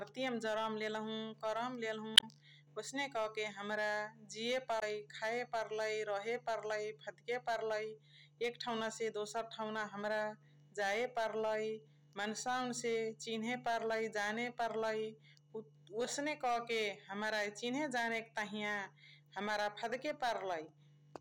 धर्तियमा जरम लेलहु करम लेलहु । ओसने कके हमरा जिए पर्लाई, खाए पर्लाई, रहे पर्लाई, फदके पर्लाई । एक ठौनासे दोसर ठउरा हमरा जाए पर्लाई । मन्सावन्से चिन्हे पर्लाई, जाने पर्लाई ओसने कके हमरा चिन्हे जानके तहिया हमरा फदके पर्लाई ।